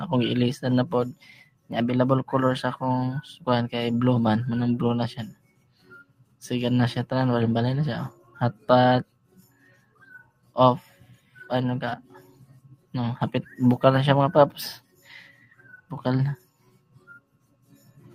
kung giilisan na pod ni available color sa kung kuan kay blue man manang blue na siya sigan na siya tanan wala balay na siya hotpot oh. off ano ka no hapit bukal na siya mga pops bukal na